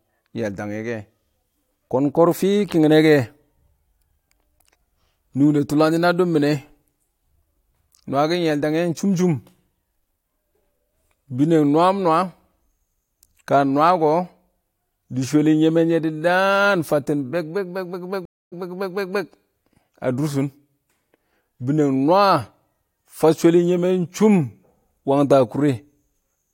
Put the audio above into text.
yaltangɛ, kɔrfɪ kɪngnɛ kɛ, nungdə tʊlangshɪn a dʊb mɪ nɛ, nwaakɪn yaltangɛ ɪng chʊm-chʊm, binəng nwaam-nwaam, ka nwaa kɔ, dɪ shwɛlɪn yɛmɛnshɛ dɪ daam fattɪn bɛɛk-bɛɛk bɛɛk bɛɛk bɛɛk a dʊr shɪn, binəng nwaa fam shwalɪm yɛmɛnshɛ ɪng chʊm wangta a kʊrɛ